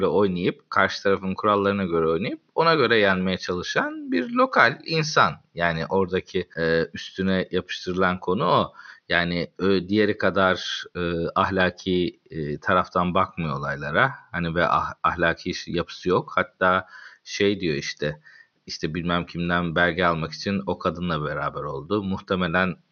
oynayıp karşı tarafın kurallarına göre oynayıp ona göre yenmeye çalışan bir lokal insan. Yani oradaki e, üstüne yapıştırılan konu o. Yani ö, diğeri kadar e, ahlaki e, taraftan bakmıyor olaylara. Hani ve ah, ahlaki yapısı yok. Hatta şey diyor işte işte bilmem kimden belge almak için o kadınla beraber oldu. Muhtemelen